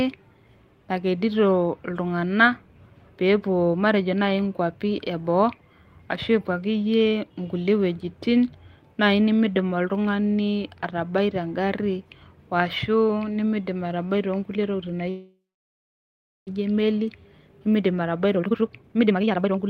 nakedito iltung'ana peepuo matejo naaji nkuapi eboo ashu epuo akeyie inkulie wuejitin naaji nimidim oltung'ani atabai tengarri washu nimidim atabai tonkulie tokiting naijio emeli nimidim atabai toltukutuk nimidim atabai akeyie tonkulie